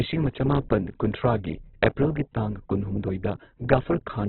ꯂꯤꯁꯤꯡ ꯑꯃ ꯆꯃꯥꯄꯟ ꯀꯨꯟꯊ꯭ꯔꯥꯒꯤ ꯑꯦꯄ꯭ꯔꯤꯜꯒꯤ ꯇꯥꯡ ꯀꯨꯟ ꯍꯨꯝꯗꯣꯏꯗ ꯘꯐꯔ ꯈꯥꯟꯕꯨ